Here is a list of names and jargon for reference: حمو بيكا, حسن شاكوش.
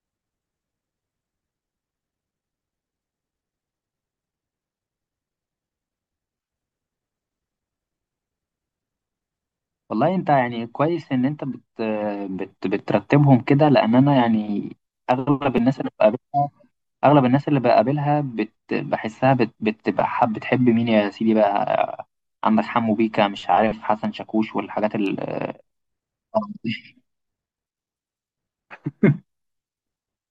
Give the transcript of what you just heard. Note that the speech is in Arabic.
والله انت يعني كويس ان انت بت بت بترتبهم كده لان انا يعني اغلب الناس اللي بقابلها اغلب الناس اللي بقابلها بت بحسها بت بتبقى حب بتحب مين يا سيدي بقى عندك حمو بيكا مش عارف حسن شاكوش والحاجات ال